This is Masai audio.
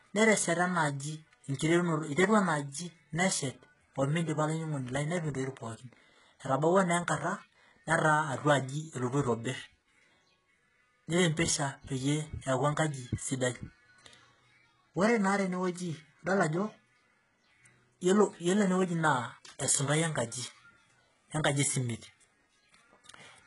iterua enaaji meshes omidipa enaaji nepik ntokitin pokki etabawua naa enkata naataa atuaji elotu aitobir nirembesha peaku enkaji sidai ore na tenewueji idol ajo yiolo enewueji na esundai enkaji esimiti